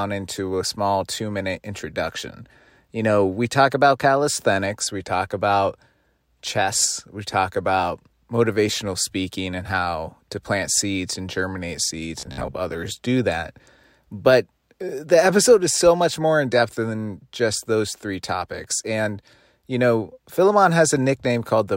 into a small two minute introduction. You know, we talk about calisthenics, we talk about chess, we talk about motivational speaking and how to plant seeds and germinate seeds and help others do that. But uh, the episode is so much more in depth than just those three topics. And, you know, Philemon has a nickname called the